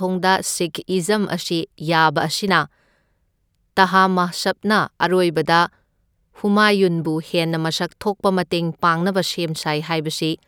ꯁꯤꯈ ꯏꯖꯝ ꯑꯁꯤ ꯌꯥꯕ ꯑꯁꯤꯅ ꯇꯍꯃꯥꯁꯞꯅ ꯑꯔꯣꯏꯕꯗ ꯍꯨꯃꯥꯌꯨꯟꯕꯨ ꯍꯦꯟꯅ ꯃꯁꯛ ꯊꯣꯛꯄ ꯃꯇꯦꯡ ꯄꯥꯡꯅꯕ ꯁꯦꯝ ꯁꯥꯏ ꯍꯥꯏꯕꯁꯤ